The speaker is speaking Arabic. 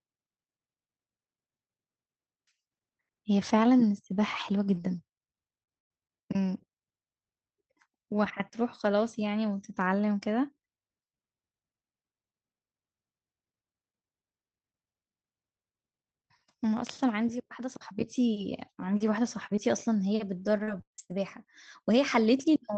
هي فعلا السباحة حلوة جدا وهتروح خلاص يعني وتتعلم كده انا اصلا عندي واحده صاحبتي عندي واحده صاحبتي اصلا هي بتدرب سباحه وهي حلت لي